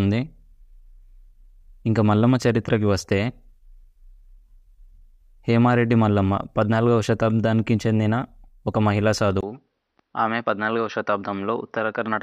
ఉంటుంది ఇంకా మల్లమ్మ చరిత్రకి వస్తే హేమారెడ్డి మల్లమ్మ పద్నాలుగవ శతాబ్దానికి చెందిన ఒక మహిళా సాధువు ఆమె పద్నాలుగవ శతాబ్దంలో ఉత్తర కర్ణాటక